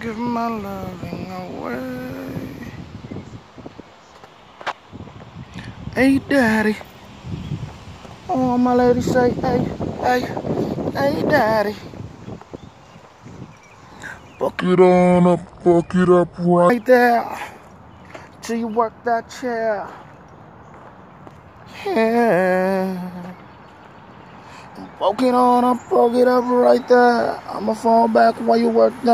give my loving away. Hey, daddy. Oh, my lady say, hey, hey, hey, daddy. Book it on up, book it up right there. Till you work that chair. Yeah. Broke it on, I broke it up right there. I'ma fall back while you work